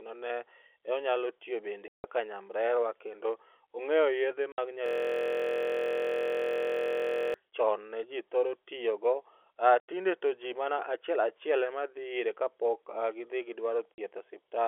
kendo ne onyalo tiyo bende kaka nyamrerwa ong'eyo yedhe mag ni chon ne ji thoro tiyogo. Aah tinde to ji mana achiel achiel emadhi ire kapok gi dhi gidwaro thieth e osiptal